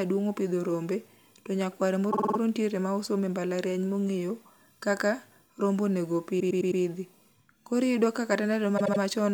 jaduong' opidho rombe to nyakware moro ntiere ma osomo e mbalariany mong'eyo kaka rombo onego pidhi, koro iyudo ka kata ndalo machon